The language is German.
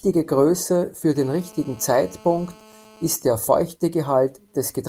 wichtige Größe für den richtigen Zeitpunkt ist der Feuchtegehalt des